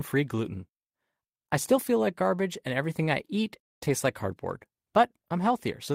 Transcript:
free gluten. I still feel like garbage, and everything I eat tastes like cardboard. But I'm healthier, so